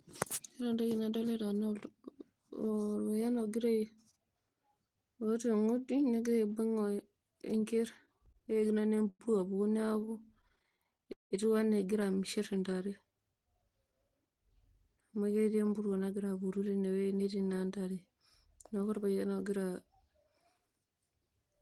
Ore entoki nadolita naa orpayian oota engudi negira aibung enkerr negira naa enpuruo apuku neeeku ketiu enaa kegira amishirr intare amuu ketii empuruo nagira apuru teinewueji netii naa ntare neeku olpayian ogira